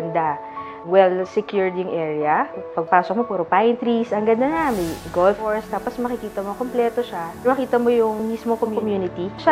ganda well secured yung area. Pagpasok mo, puro pine trees. Ang ganda na, may golf course. Tapos makikita mo, kompleto siya. Makita mo yung mismo community. Siya,